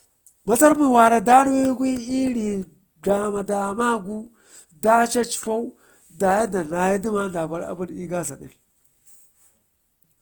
masarmi wa ra da ruwe iri dama dama gu, da cacpau daya da nayidu ma da bar abun l'gazadin